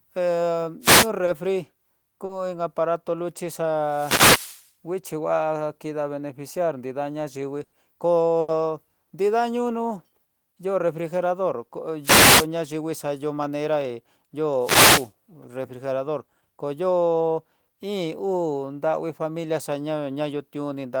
no refri, ko aparato luxhi xa'á nguixhi ngua kida beneficiar nrida, ña yingui ko nrida ña ñunu ño refrijerador ko yo iin uu, ndangui